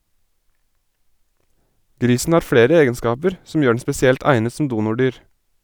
Grisen har flere egenskaper som gjør den spesielt egnet som donordyr.